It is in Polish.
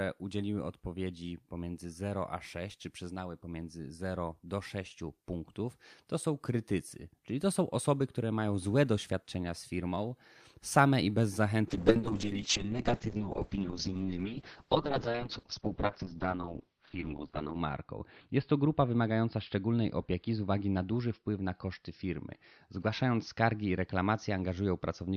udzieliły odpowiedzi pomiędzy 0 a 6, czy przyznały pomiędzy 0 do 6 punktów, to są krytycy. Czyli to są osoby, które mają złe doświadczenia z firmą, same i bez zachęty będą dzielić się negatywną opinią z innymi, odradzając współpracę z daną firmą z daną marką. Jest to grupa wymagająca szczególnej opieki z uwagi na duży wpływ na koszty firmy. Zgłaszając skargi i reklamacje angażują pracowników